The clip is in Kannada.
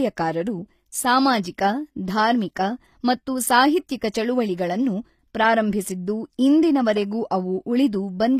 ವಾಗ್ಗೇಯಕಾರರು ಸಾಮಾಜಿಕ-ಧಾರ್ಮಿಕ ಮತ್ತು ಸಾಹಿತ್ಯಿಕ ಚಳುವಳಿಗಳನ್ನು ಪ್ರಾರಂಭಿಸಿದ್ದು ಇಂದಿನವರೆಗೂ ಅವು ಉಳಿದು